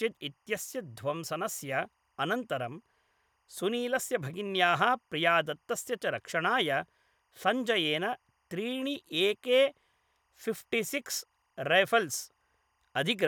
इत्यस्य ध्वंसनस्य अनन्तरं सुनीलस्य भगिन्याः प्रियादत्तस्य च रक्षणाय संजयेन त्रीणि एके फिफ्टिसिक्स् रैफल्स्